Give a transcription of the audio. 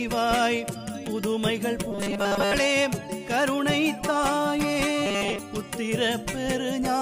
செய்வாய் புதுமைகள் புரிபவளே கருணை தாயே புத்திர பெருஞானம்